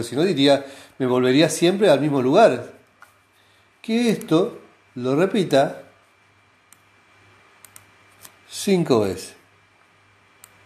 si no diría, me volvería siempre al mismo lugar. Que esto lo repita cinco veces.